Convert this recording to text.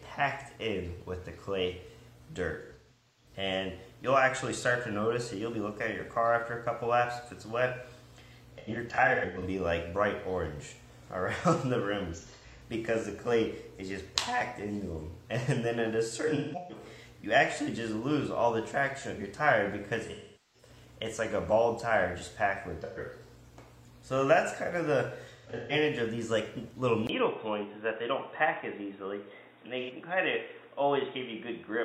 packed in with the clay dirt. And you'll actually start to notice that you'll be looking at your car after a couple laps if it's wet, and your tires will be like bright orange around the rims because the clay is just packed into them. And then at a certain point, you actually just lose all the traction of your tire because it's like a bald tire just packed with dirt. So that's kind of the advantage of these like little needle points is that they don't pack as easily and they can kind of always give you good grip